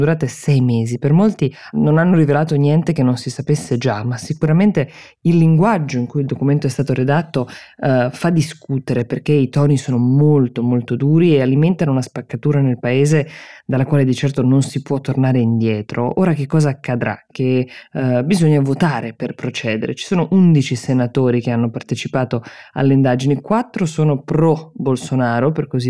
durate sei mesi. Per molti non hanno rivelato niente che non si sapesse già, ma sicuramente il linguaggio in cui il documento è stato redatto fatto eh, fa discutere perché i toni sono molto molto duri e alimentano una spaccatura nel paese dalla quale di certo non si può tornare indietro. Ora che cosa accadrà? Che eh, bisogna votare per procedere. Ci sono 11 senatori che hanno partecipato alle indagini, 4 sono pro Bolsonaro per così